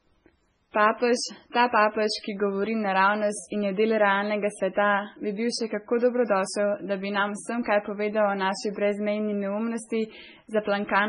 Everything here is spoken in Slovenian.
Papež, ta papež, ki govori naravnost in je del realnega sveta, bi bil še kako dobrodošel, da bi nam vsem kaj povedal o naši brezmejni neumnosti, zaplankanosti